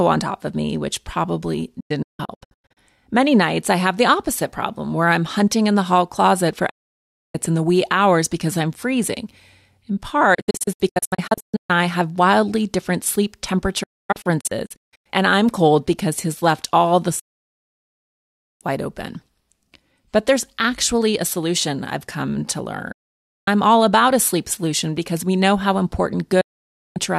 on top of me, which probably didn't help. Many nights I have the opposite problem where I'm hunting in the hall closet for blankets in the wee hours because I'm freezing. In part, this is because my husband and I have wildly different sleep temperature preferences, and I'm cold because he's left all the wide open. But there's actually a solution I've come to learn. I'm all about a sleep solution because we know how important good, uninterrupted